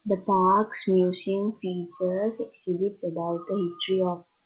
The park's museum features exhibits about the history of